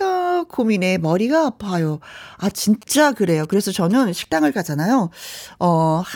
먹을까 고민에 머리가 아파요. 아, 진짜 그래요. 그래서 저는 식당을 가잖아요. 어, 한